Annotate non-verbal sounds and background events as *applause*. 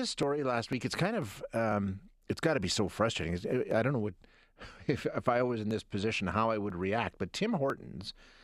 the story last week? It's kind of um, it's got to be so frustrating. Uh, I don't know what *laughs* if if I was in this position, how I would react. But Tim Hortons